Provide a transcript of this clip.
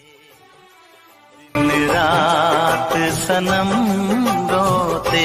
दिन रात सनम रोते